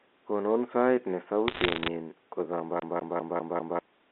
gonon sait ne sautinyin ko zambarau